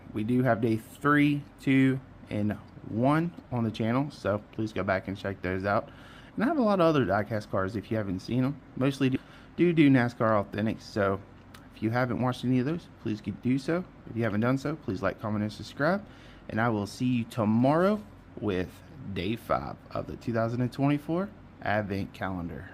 we do have day three, two, and one on the channel. So please go back and check those out. And I have a lot of other diecast cars if you haven't seen them. Mostly do Do do NASCAR Authentic. So if you haven't watched any of those, please do so. If you haven't done so, please like, comment, and subscribe. And I will see you tomorrow with day five of the 2024 Advent Calendar.